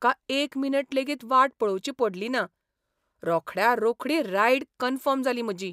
एकमिनिट लेगीत वाट पळोवची पडली ना. रोखड्या रोखडी रायड कन्फर्म जाली म्हजी.